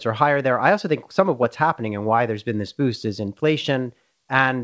are higher there. I also think some of what's happening and why there's been this boost is inflation and